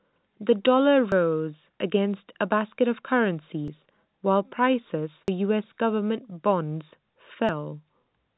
the dollar rose against A basket of currencies while prices U S Government bonds fell